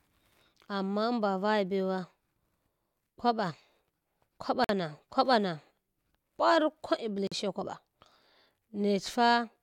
amma amba vaya bwa kwaɓa kwaɓana kwaɓana parko iblishe kwaɓa nech fa